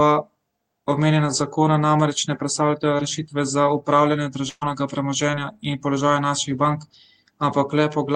omenjena zakona namreč ne predstavljata rešitve za upravljanje državnega premoženja in položaja naših bank, ampak le